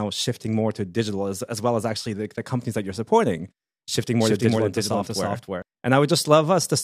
shifting more to digital as, as well as actually the, the companies that you're supporting shifting more to digital into software and I would just love us to